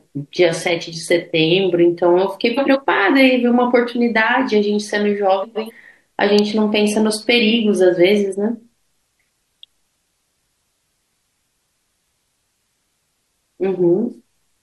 dia 7 de setembro. Então eu fiquei preocupada e vi uma oportunidade, a gente sendo jovem a gente não pensa nos perigos às vezes, né? Uhum.